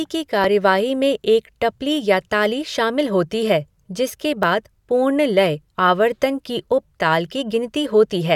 की कार्रवाई में एक टपली या ताली शामिल होती है, जिसके बाद पूर्ण लय आवर्तन की उप ताल की गिनती होती है।